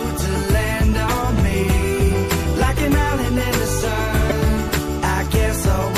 to land on me Like an island in the sun I guess I'll